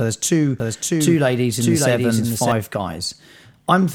there's two two ladies in the sevens, five guys. I'm